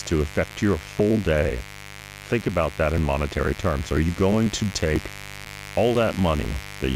to affect your whole day, think about that in monetary terms. Are you going to take all that money that